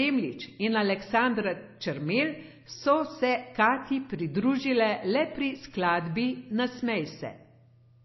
Zemljič in Aleksandra Čermelj so se Katji pridružile le pri skladbi Nasmej se.